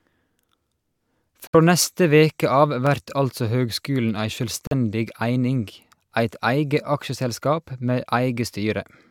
Frå neste veke av vert altså høgskulen ei sjølvstendig eining, eit eige aksjeselskap med eige styre.